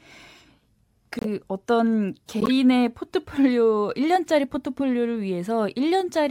그 어떤 개인의 포트폴리오 1년짜리 포트폴리오를 위해서 1년짜리